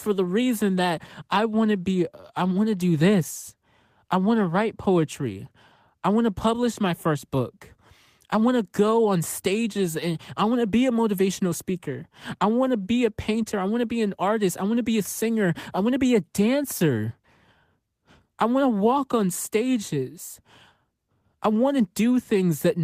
for the reason that I want to be I want to do this." I want to write poetry. I want to publish my first book. I want to go on stages and I want to be a motivational speaker. I want to be a painter. I want to be an artist. I want to be a singer. I want to be a dancer. I want to walk on stages. I want to do things that